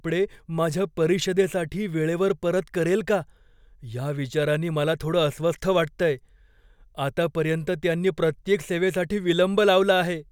कपडे माझ्या परिषदेसाठी वेळेवर परत करेल का, या विचारानी मला थोडं अस्वस्थ वाटतंय. आतापर्यंत त्यांनी प्रत्येक सेवेसाठी विलंब लावला आहे.